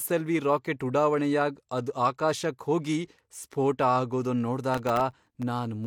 GSLV rocket ಉಡಾವಣೆ ಯಾಗ್ ಅದ್ ಆಕಾಶಕ್ ಹೋಗಿ ಸ್ಫೋಟ ಆಗೋದನ್ ನೋಡ್ದಾಗ ನಾನ್